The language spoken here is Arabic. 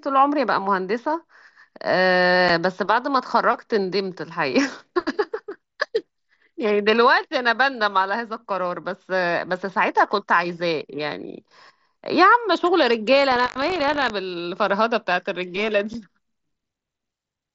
طول عمري ابقى مهندسه أه بس بعد ما اتخرجت ندمت الحقيقه يعني دلوقتي انا بندم على هذا القرار بس بس ساعتها كنت عايزاه يعني يا عم شغل رجاله انا مالي انا بالفرهده بتاعت الرجاله دي